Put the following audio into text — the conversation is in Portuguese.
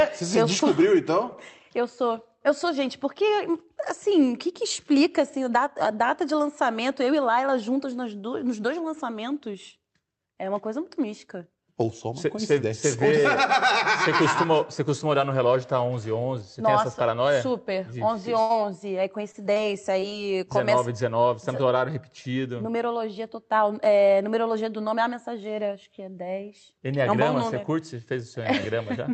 Você se descobriu sou... então? Eu sou. Eu sou, gente, porque, assim, o que, que explica assim, a data, de lançamento, eu e Laila juntas nas do, nos dois lançamentos? É uma coisa muito mística. Ou só uma cê, coincidência. Você costuma, cê costuma olhar no relógio, tá 11 h 11 Você tem essas paranoias? super. De, 11 11 é coincidência, aí começa... 19 19, sempre horário repetido. Numerologia total. É, numerologia do nome é a mensageira, acho que é 10. Enneagrama, você é um curte? Você fez o seu é. enneagrama já?